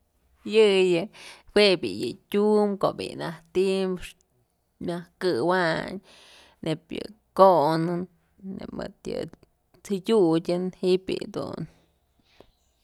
yëyë jue bi'i yë tyum ko'o bi'i ya ti'i myaj këwayn nëyb yë konën mëd yë t'sëdyutën ji'ib bi'i dun